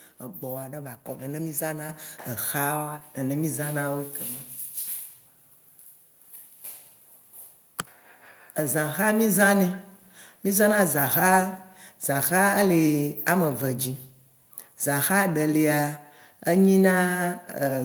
gbɔwɔa ne bakɔ, nene mì zãna exawoa, nene mì zãnawoe kem. Ezãxa mì zã nɛ, zãxa le ameve dzi, zãxa ɖe lia, enyina